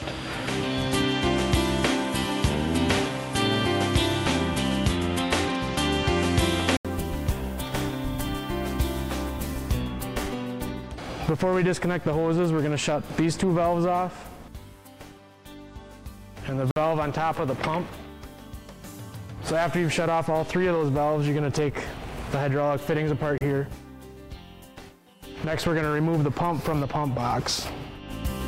Before we disconnect the hoses, we're going to shut these two valves off and the valve on top of the pump. So after you've shut off all three of those valves, you're going to take the hydraulic fittings apart here. Next, we're going to remove the pump from the pump box.